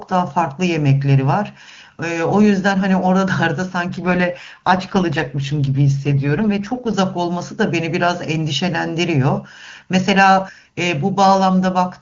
daha farklı yemekleri var. Ee, o yüzden hani oralarda sanki böyle aç kalacakmışım gibi hissediyorum ve çok uzak olması da beni biraz endişelendiriyor. Mesela e, bu bağlamda